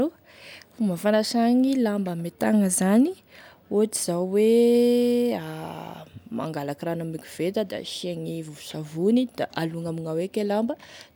rô, fomba fanasagny lamba tagna zany ohatry zao hoe mangalaky rano ame koveta, da asiagny vovosavony da alogny amignao eky e lamba